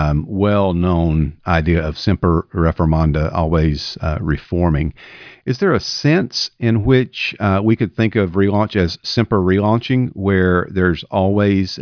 um, well-known idea of semper reformanda, always uh, reforming. Is there a sense in which uh, we could think of relaunch as semper relaunching, where there's always